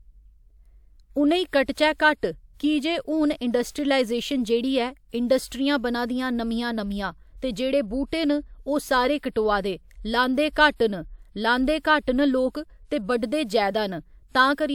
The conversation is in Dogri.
उ'नें ई कटचै घट्ट की जे हून इंडस्ट्रीलाइजेशन जेह्ड़ी ऐ इंडस्ट्रियां बना दियां नमियां नमियां ते जेह्ड़े बूह्टे न ओह् सारे कटोआ दे लांदे घट्ट न लांदे घट्ट न लोक ते बढदे जैदा न तां